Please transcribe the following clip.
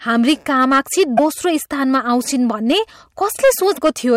हाम्री कामाक्षी दोस्रो स्थानमा आउँछिन् भन्ने कसले सोचेको थियो